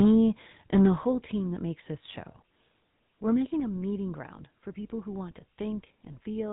me, and the whole team that makes this show. We're making a meeting ground for people who want to think and feel